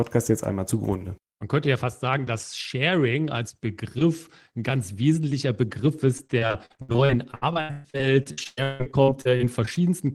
Podcast jetzt einmal zugrunde? Man könnte ja fast sagen, dass Sharing als Begriff ein ganz wesentlicher Begriff ist der neuen Arbeitswelt. Sharing kommt äh, in verschiedensten